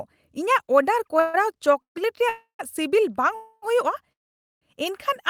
ᱤᱧᱟᱹᱜ ᱚᱰᱟᱨ ᱠᱚᱨᱟᱣ ᱪᱳᱠᱞᱮᱴ ᱨᱮᱭᱟᱜ ᱥᱤᱵᱤᱞ ᱵᱟᱝ ᱦᱳᱭᱳᱜᱼᱟ, ᱮᱱᱠᱷᱟᱱ